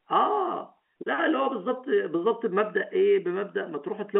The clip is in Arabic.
اه لا اللي هو بالظبط بالظبط بمبدأ ايه؟ بمبدأ ما تروحوا تلموا